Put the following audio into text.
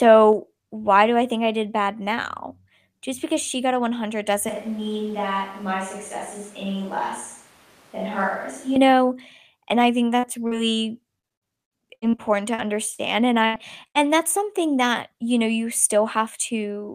So why do I think I did bad now? Just because she got a 100 doesn't mean that my success is any less than hers, you know? And I think that's really important to understand and I and that's something that, you know, you still have to